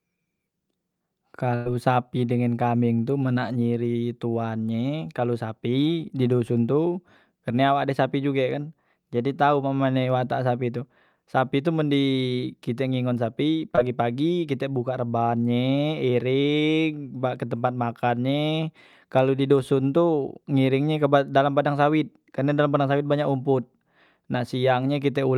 Kalu sapi dengan kambing tu men nak nyiri tuan nye, kalu sapi di duson tu (karne awak ade sapi juge kan) jadi tau makmane watak sapi tu, sapi tu men di kite ngengon sapi pagi- pagi kite buka reban nye iring bawa ke tempat makan nye kalu di doson tu ngireng nye ke pad dalam padang sawit karne dalam padang sawit banyak hompot, nah siang nye kite